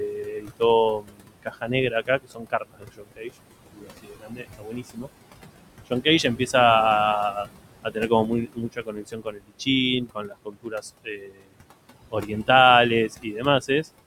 que editó mm, Caja Negra acá, que son cartas de John Cage. Es un libro así de grande, está buenísimo. John Cage empieza a, tener como mucha conexión con el lichín, con las culturas eh, orientales y demás. Es